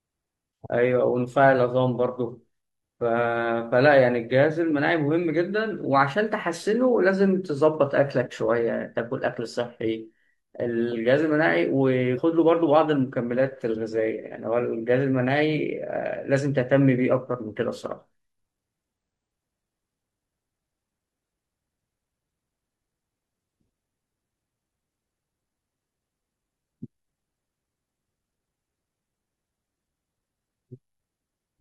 ايوه ونفاع العظام برضو ف... فلا يعني الجهاز المناعي مهم جدا وعشان تحسنه لازم تظبط اكلك شويه تاكل اكل صحي الجهاز المناعي وبتاخد له برضو بعض المكملات الغذائيه يعني هو الجهاز المناعي آه، لازم تهتم بيه اكتر من كده الصراحه